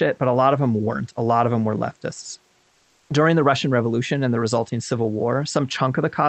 shit, but a lot of them weren't. A lot of them were leftists. During the Russian Revolution and the resulting Civil War, some chunk of the